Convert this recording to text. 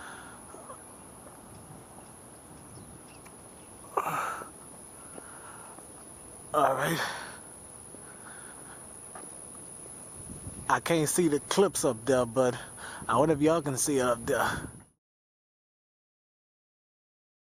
all right I can't see the clips up there, but I wonder if y'all can see it up there. Hmm.